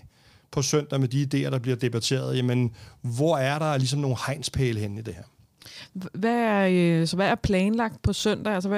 på søndag med de idéer, der bliver debatteret, jamen, hvor er der ligesom nogle hegnspæle henne i det her? Hvad er, øh, så hvad er planlagt på søndag? Altså hvad,